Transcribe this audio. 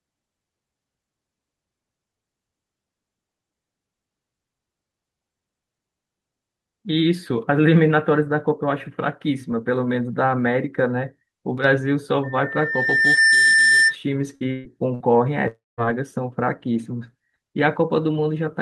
Isso, as eliminatórias da Copa eu acho fraquíssima, pelo menos da América, né? O Brasil só vai para a Copa porque os outros times que concorrem a vagas são fraquíssimos. E a Copa do Mundo já está